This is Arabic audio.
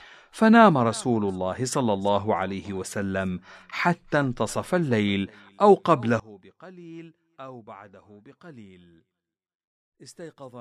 فنام رسول الله صلى الله عليه وسلم حتى انتصف الليل او قبله بقليل او بعده بقليل استيقظ